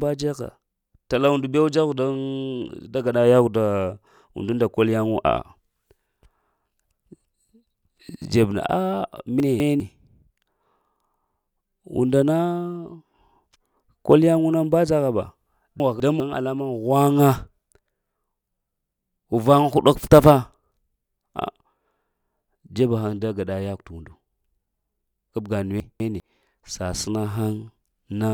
mba dzaha, tala und bew dzaha dan da gana yaugh t undu nda kol yaŋu?? Dzeb na a mene unda na kul yaŋu na mba dzaha ba ɗa mog haŋ alla man hwaŋa, hwaŋa pəɗ hutafa a dzeb haŋ da gaɗa yaghwe tꞌ undu kabga nuwe ne sasəna haŋ na